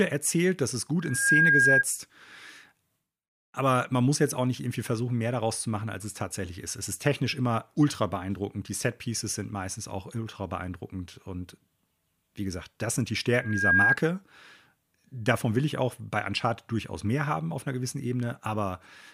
erzählt, das ist gut in Szene gesetzt. Aber man muss jetzt auch nicht irgendwie versuchen, mehr daraus zu machen, als es tatsächlich ist. Es ist technisch immer ultra beeindruckend. Die Set-Pieces sind meistens auch ultra beeindruckend. Und wie gesagt, das sind die Stärken dieser Marke. Davon will ich auch bei Uncharted durchaus mehr haben auf einer gewissen Ebene, aber